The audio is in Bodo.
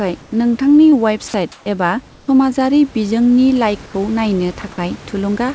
नोंथांनि वेबसाइट एबा समाजारि बिजोंनि लाइखौ नायनो थाखाय थुलुंगा